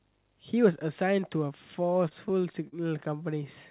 he was assigned to a Force Signals companies